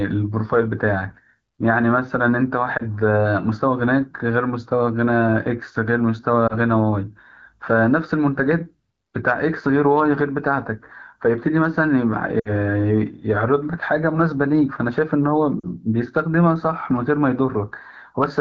البروفايل بتاعك يعني مثلا انت واحد آه، مستوى غناك غير مستوى غنى اكس غير مستوى غنى واي فنفس المنتجات بتاع اكس غير واي غير بتاعتك فيبتدي مثلا يبع- ي- يعرض لك حاجة مناسبة ليك فأنا شايف إن هو بيستخدمها صح من غير ما يضرك هو بس